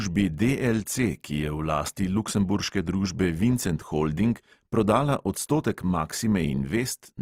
družbi DLC, ki je v lasti luksemburške družbe vincent holding, prodala odstotek maksime invest,